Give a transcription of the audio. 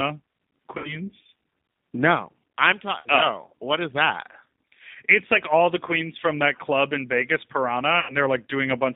Queens? No. I'm talking, oh. no. What is that? It's like all the queens from that club in Vegas, Piranha, they're like doing a bunch